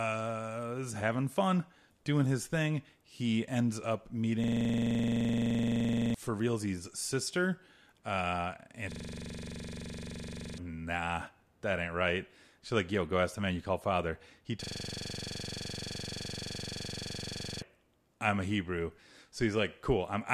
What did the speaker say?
uh, is having fun doing his thing he ends up meeting for realsy's sister, uh, and "Nah, that ain't right." She's like, "Yo, go ask the man you call father." He talks I'm a Hebrew." So he's like, "Cool, I'm